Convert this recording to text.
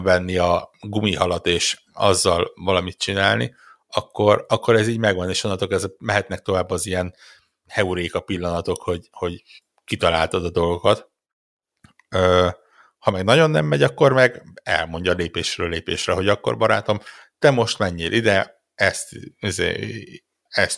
venni a gumihalat, és azzal valamit csinálni, akkor, akkor ez így megvan, és onnantól ez mehetnek tovább az ilyen heuréka pillanatok, hogy, hogy kitaláltad a dolgokat. Ö, ha meg nagyon nem megy, akkor meg elmondja lépésről lépésre, hogy akkor barátom, te most menjél ide, ezt, izé, ezt